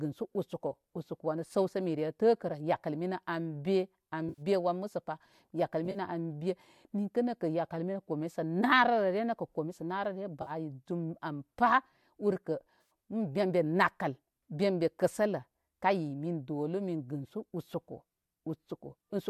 gənsu usoko usoko wanu saw sə mi re tə kəre aw an be wan mə sə pa yakəl mini an be. Yakəl mini kome sə nəru nə ba zum ay pa urkə un ben be nakəl, ben be kəsələ min dolu min gənsu usoko usoko usoko